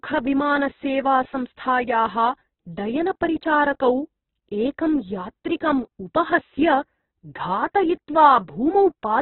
प्रमुखविमानसेवासंस्थायाः डयनपरिचारकौ एकम् यात्रिकम् उपहस्य, घातयित्वा, भूमौ